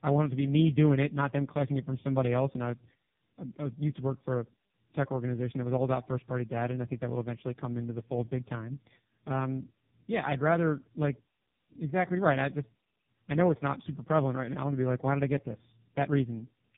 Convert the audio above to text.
I want it to be me doing it, not them collecting it from somebody else. And I, I was used to work for a tech organization that was all about first party data, and I think that will eventually come into the fold big time. Um, yeah, I'd rather like exactly right. I just I know it's not super prevalent right now to be like, why did I get this? That reason,